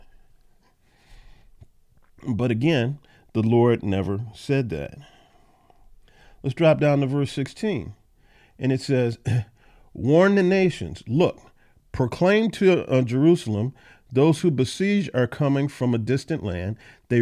But again, the Lord never said that. Let's drop down to verse 16 and it says, Warn the nations, look, proclaim to uh, Jerusalem, those who besiege are coming from a distant land. They